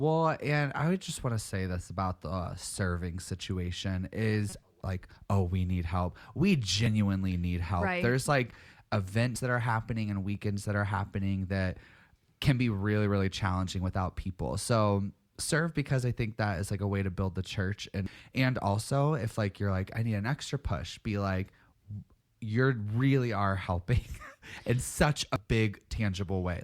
Well, and I would just want to say this about the uh, serving situation is like, oh, we need help. We genuinely need help. Right. There's like events that are happening and weekends that are happening that can be really, really challenging without people. So serve because I think that is like a way to build the church and And also, if like you're like, I need an extra push, be like, you really are helping in such a big tangible way.